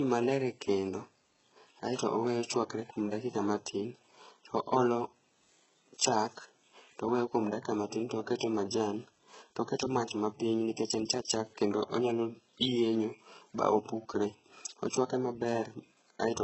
maler e kendo ae to oweye ochwakre kuom dakika matin to oolo chak to oweyo kuom dakika matin to oketo majan to oketo mach ma piny nikech en ja chak nikech onyalo yienyo ma opukre, ochuake maber ae to